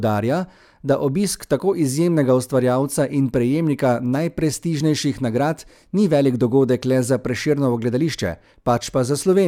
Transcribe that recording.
poudarja, da obisk tako izjemnega ustvarjalca in prejemnika najprestižnejših nagrad ni velik dogodek le za Prešernovo gledališče, pač pa za